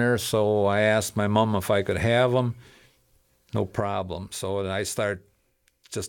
there. So I asked my mom if I could have them. No problem. So I start just